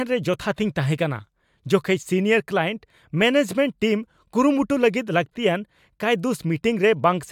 ᱨᱮ ᱡᱚᱛᱷᱟᱛᱤᱧ ᱛᱟᱦᱮᱸ ᱠᱟᱱᱟ ᱡᱚᱠᱷᱮᱡ ᱥᱤᱱᱤᱭᱟᱨ ᱠᱞᱟᱭᱮᱱᱴ ᱢᱮᱹᱱᱮᱡᱢᱮᱱᱴ ᱴᱤᱢ ᱠᱩᱨᱩᱢᱩᱴᱩ ᱞᱟᱹᱜᱤᱫ ᱞᱟᱹᱠᱛᱤᱭᱟᱱ ᱠᱟᱹᱭᱫᱩᱥ ᱢᱤᱴᱤᱝᱨᱮ ᱵᱟᱝ